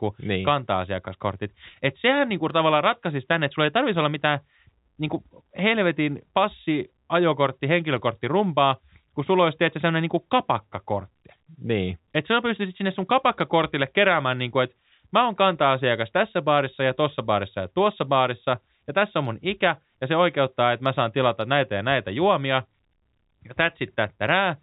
kuin niin. kanta-asiakaskortit. Että sehän niin kuin tavallaan ratkaisisi tänne, että sulla ei tarvitsisi olla mitään niin kuin helvetin passi, ajokortti, henkilökortti rumpaa, kun sulla olisi tietysti sellainen niin kuin kapakkakortti. Niin. Että sä pystyisit sinne sun kapakkakortille keräämään, niin kuin, että mä oon kanta-asiakas tässä baarissa ja tossa baarissa ja tuossa baarissa, ja tässä on mun ikä, ja se oikeuttaa, että mä saan tilata näitä ja näitä juomia, that's it, that, that,